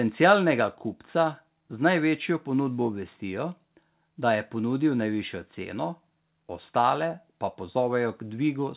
Potencialnega kupca z največjo ponudbo obvestijo, da je ponudil najvišjo ceno, ostale pa pozovejo k dvigu